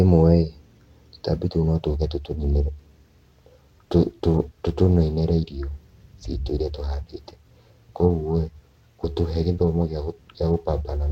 rĩmwe tũtambi tũu no tũke tũtũninĩre, tũtũninĩre irio cĩtũ irĩa tũhandĩte, kogũo ĩ gũtũhe gĩthomo gĩa gũ pambana